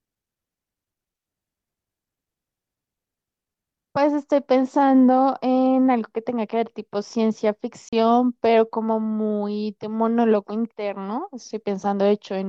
Pues estoy pensando en algo que tenga que ver tipo ciencia ficción, pero como muy de monólogo interno. Estoy pensando, de hecho, en